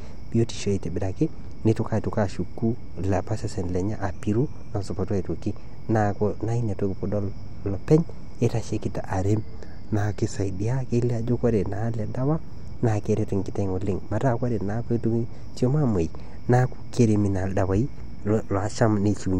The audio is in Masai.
sesen atoki asupatu.